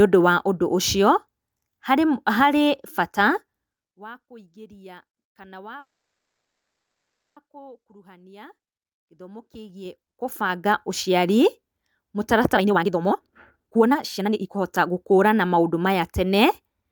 nĩũndũ wa ũndũ ũcio harĩ bata wa kũingĩria kana wa kũrungania kĩthomo kĩigiĩ kũbanga ũciari ũtaratarainĩ wa gĩthomo kũona ciana nĩikũhota gũkũrana maũndũ maya tene